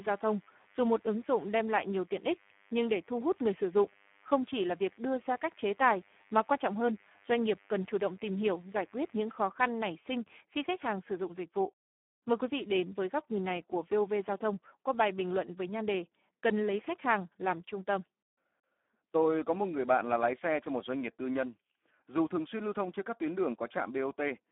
Giao thông, dù một ứng dụng đem lại nhiều tiện ích, nhưng để thu hút người sử dụng, không chỉ là việc đưa ra các chế tài, mà quan trọng hơn, doanh nghiệp cần chủ động tìm hiểu, giải quyết những khó khăn nảy sinh khi khách hàng sử dụng dịch vụ. Mời quý vị đến với góc nhìn này của VOV Giao thông qua bài bình luận với nhan đề Cần lấy khách hàng làm trung tâm. Tôi có một người bạn là lái xe cho một doanh nghiệp tư nhân. Dù thường xuyên lưu thông trên các tuyến đường có trạm BOT,